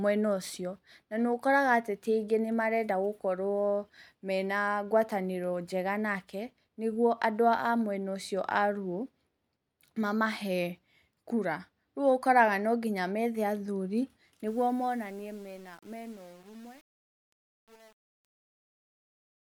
mwena ũcio, na nĩũkoraga ateti aingĩ nĩmarenda gũkorwo mena ngwatanĩro njega nake, nĩguo andũ acio a Luo mamahe kura. Rĩu ũkoraga nonginya methe athuri, nĩguo monanie mena ũrũmwe, na nĩguo mone kura icio cia mwena